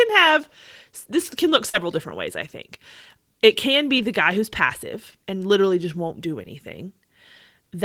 have this can look several different ways. I think it can be the guy who's passive and literally just won't do anything.